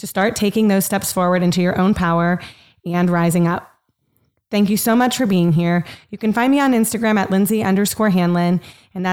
to start taking those steps forward into your own power and rising up. Thank you so much for being here. You can find me on Instagram at Lindsey underscore Hanlon, and that's